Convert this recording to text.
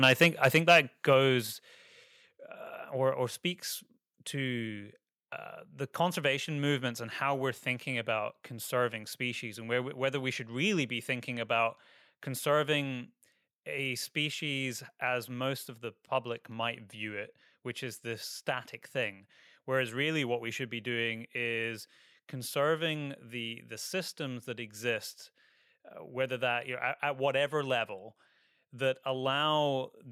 I think I think that goes uh, or or speaks to uh, the conservation movements and how we're thinking about conserving species and where whether we should really be thinking about conserving a species as most of the public might view it, which is this static thing. Whereas really what we should be doing is conserving the the systems that exist, uh, whether that you know, at, at whatever level, that allow